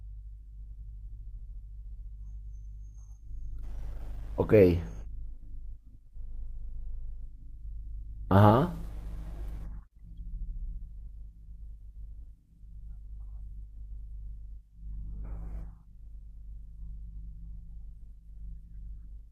Ok, ajá.